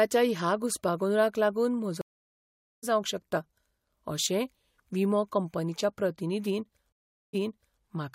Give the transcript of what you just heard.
ह्या घुस्पागोंदळाक लागून म्हजो जावंक शकता अशें विमो कंपनीच्या प्रतिनिधीन म्हाका